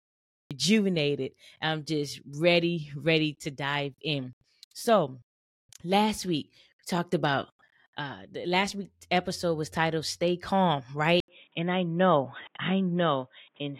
rejuvenated. I'm just ready, ready to dive in. So last week we talked about uh, the last week's episode was titled Stay Calm, right? And I know, I know in